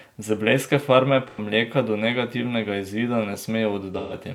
Z blejske farme mleka do negativnega izvida ne smejo oddajati.